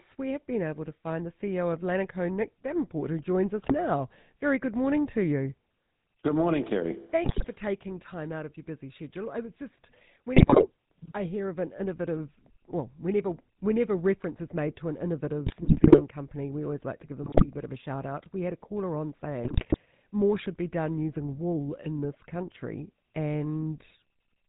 we have been able to find the CEO of Lanaco, Nick Davenport, who joins us now. Very good morning to you. Good morning, Kerry. Thank you for taking time out of your busy schedule. I was just, whenever I hear of an innovative, well, whenever whenever reference is made to an innovative New Zealand company, we always like to give them a wee bit of a shout out. We had a caller on saying more should be done using wool in this country, and